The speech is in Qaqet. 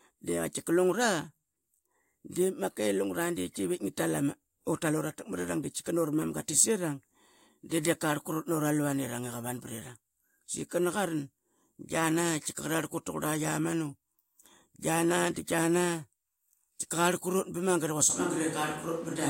De kakika lungra dip makai lungra divip ngi tal ama takmarirang du ramam qa tit serang di nani qarl qrut nu ra luanirang saiyika nani qaran da qarl qrut i giana di gia na tkika qarl qrut ba magat quasik magat ip dapak.